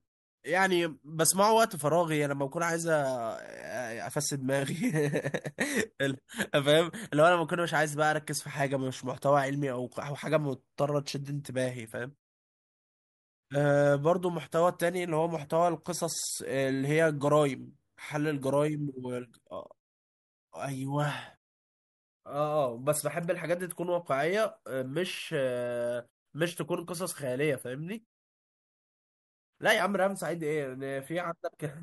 يعني بسمعه وقت فراغي يعني لما بكون عايز أ- آه، افسد دماغي ال- فاهم اللي هو لما بكون مش عايز بقى اركز في حاجه مش محتوى علمي او او حاجه مضطره تشد انتباهي فاهم أه برضو محتوى تاني اللي هو محتوى القصص اللي هي الجرايم حل الجرايم وال... آه، ايوه اه بس بحب الحاجات دي تكون واقعيه أه، مش أه، مش تكون قصص خياليه فاهمني لا يا عم ريهام سعيد ايه إن في عندك